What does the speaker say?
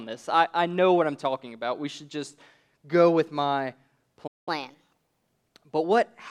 this. I, I know what I'm talking about. We should just go with my plan. But what